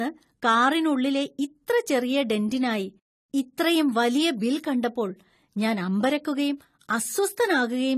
കാറിനുള്ളിലെ ഇത്ര ചെറിയ ഡെന്‍റിനായി ഇത്രയും വലിയ ബിൽ കണ്ടപ്പോൾ ഞാൻ അമ്പരക്കുകയും അസ്വസ്ഥനാകുകയും